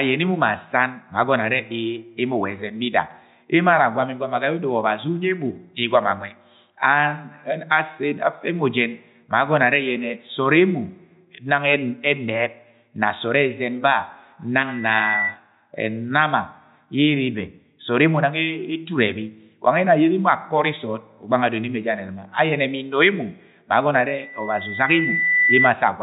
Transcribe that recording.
Ayẹnẹ emo ma san, ma agọnọ arẹ ee emo wa ẹzẹn bida, Emo ara agwama igwama ga yẹ Ọdọ wa Obazi unyi emo igwama nwe ma nẹ afẹ mọ jẹn ma agọnọ arẹ sọọd emo ẹnẹb na sọọd, ẹzẹn ba nang na nama ẹvọm ere bẹ sọọd emo ẹturi ẹbi nangẹ ena emo akọri sọọd, ugbang adọn yẹ ere emo ga imi erɨrɨm, wa gange anọng assẹ agọnọ arẹ Obazi usaga emo sẹ emo agwama